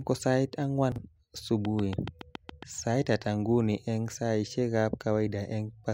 ko sait anwan subui, sait ata nguni eng saishekab kawaida eng